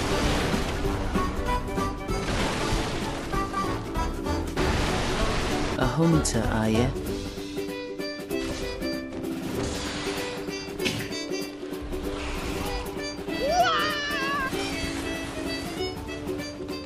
hunter, are you?